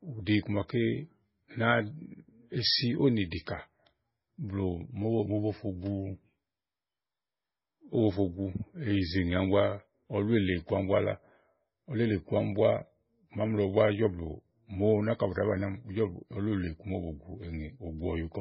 ù ɖi iku maké nàáa, ɖèe si ówò nìɖìkà blù màa ówó bo fo gu, màa ówó bo fo gu eyize ŋè ámi búá, ɔlú èle iku àámi búá lá, ɔlú èle ìku àámi búá màámi lɔ búá àá jɔ blù màa ówo náka bu ɖàá banìi ámi. ùú jɔ blù ɔlú èle iku màa ówó bòo gu eŋè ogu ɔyu kɔ